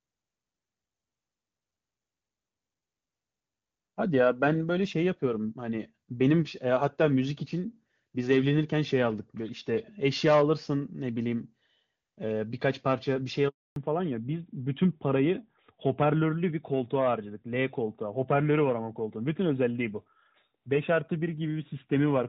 Hadi ya ben böyle şey yapıyorum. Hani benim e, hatta müzik için biz evlenirken şey aldık. Böyle işte eşya alırsın ne bileyim e, birkaç parça bir şey falan ya. Biz bütün parayı hoparlörlü bir koltuğa harcadık. L koltuğa. Hoparlörü var ama koltuğun. Bütün özelliği bu. beş artı bir gibi bir sistemi var